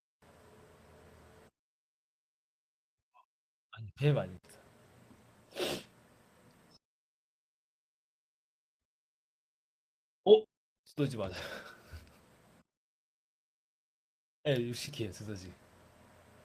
아니 뱀 아닙니다. 어? 두더지 맞아요. 네 육식이에요 두더지.